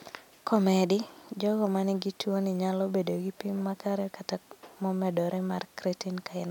Komedi, jogo manigi tuo ni nyalo bedo gi pim makare kata momedore mar creatine